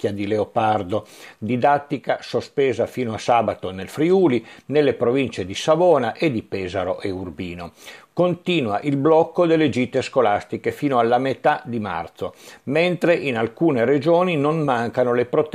di leopardo. Didattica sospesa fino a sabato nel Friuli, nelle province di Savona e di Pesaro e Urbino continua il blocco delle gite scolastiche fino alla metà di marzo, mentre in alcune regioni non mancano le